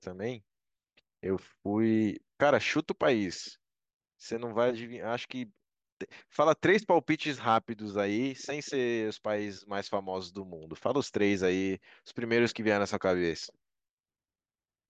também. Eu fui, cara, chuta o país. Você não vai adivinhar, acho que Fala três palpites rápidos aí, sem ser os países mais famosos do mundo. Fala os três aí, os primeiros que vieram na sua cabeça.